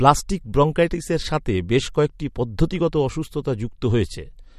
Plastic ব্রঙ্কাইটিসের সাথে বেশ কয়েকটি পদ্ধতিগত অসুস্থতা যুক্ত হয়েছে।